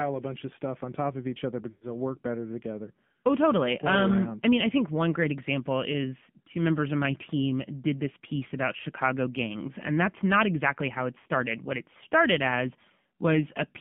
a bunch of stuff on top of each other because they'll work better together. Oh, totally. Um, I mean, I think one great example is two members of my team did this piece about Chicago gangs, and that's not exactly how it started. What it started as was a